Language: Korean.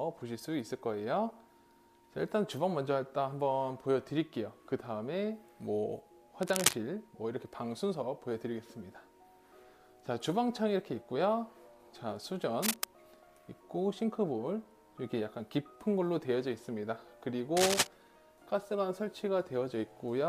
보실 수 있을 거예요 자, 일단 주방 먼저 일단 한번 보여드릴게요. 그 다음에 뭐 화장실, 뭐 이렇게 방 순서 보여드리겠습니다. 자, 주방창 이렇게 있고요. 자, 수전 있고 싱크볼 이렇게 약간 깊은 걸로 되어져 있습니다. 그리고 가스관 설치가 되어져 있고요.